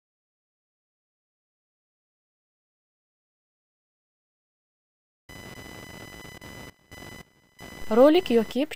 rolik yoki